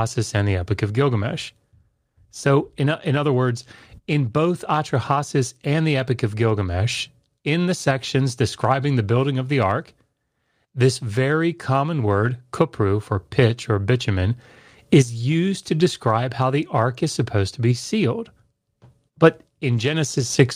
and the Epic of Gilgamesh. So, in, in other words, in both Atrahasis and the Epic of Gilgamesh, in the sections describing the building of the ark, this very common word, kupru, for pitch or bitumen, is used to describe how the ark is supposed to be sealed. But in Genesis